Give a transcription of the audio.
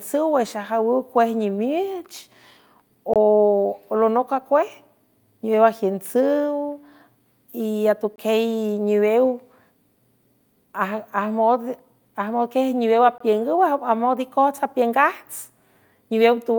wüx ajawüw cuej nimich lonoc a cuej niwew ajiüntsüw y atuquiey niwew ajmon quiej niwew apiüngüw amod icoots apiüngajts niwew